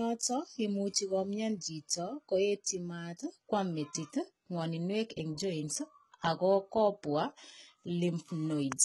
noton, imuch komyan chito koetyi maat, koam metit, ngwoninwek en joints ako kobwa lymph nodes